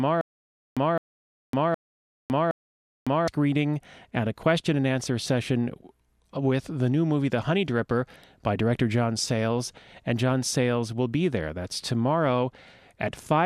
tomorrow, screening and a question and answer session with the new movie The Honey Dripper by director John Sayles, and John Sayles will be there. That's tomorrow at